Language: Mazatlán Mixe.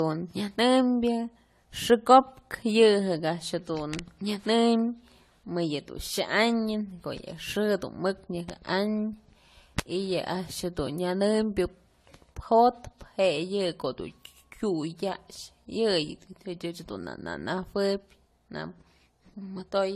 jedun nyënëmbyë xëkopkë yë jëk a'ax dun nyënëm mëyë dun xa'anyën ko'o yë dun mëk nyëkë anyë y yë a'ax dun nyënëmbyë po'otpë je'e yë ko'o dun tyuy tyax yëyëch ëch dun na najueb nä modoy.